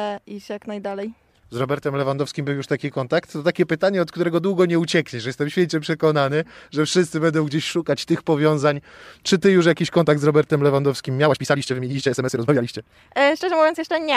iść jak najdalej z Robertem Lewandowskim był już taki kontakt, to takie pytanie, od którego długo nie uciekniesz. Jestem święcie przekonany, że wszyscy będą gdzieś szukać tych powiązań. Czy ty już jakiś kontakt z Robertem Lewandowskim miałaś? Pisaliście, wymieniliście SMS-y, rozmawialiście? E, szczerze mówiąc, jeszcze nie,